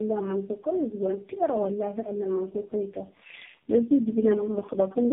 kinɗa kawai men kokari zukon teri wallahi ma kokari itar yanzu ndigina khubo kinda